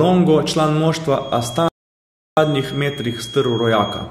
Tiralongo, član moštva Astana, zadnjih metrih strl rojaka